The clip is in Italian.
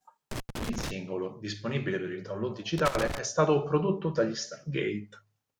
Il singolo, disponibile per il download digitale, è stato prodotto dagli Stargate.